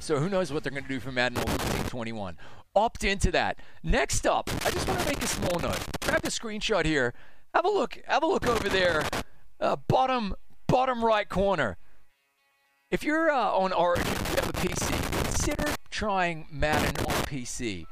So who knows what they're going to do for Madden Ultimate Team 21. Opt into that. Next up, I just want to make a small note. Grab a screenshot here. Have a look. Have a look over there. Uh, bottom, bottom right corner. If you're uh, on Origin, you have a PC, consider trying Madden on PC.